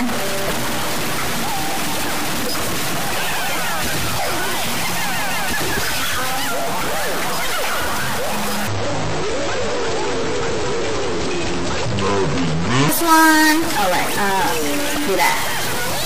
Now do this one. All oh, right. Uh, do that.